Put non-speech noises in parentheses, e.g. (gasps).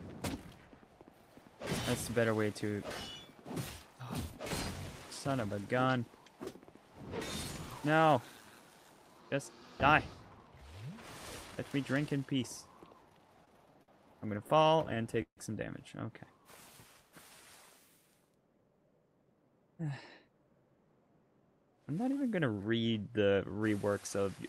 That's the better way to... (gasps) son of a gun. No! Just die! Let me drink in peace. I'm gonna fall and take some damage. Okay. (sighs) (sighs) I'm not even gonna read the reworks of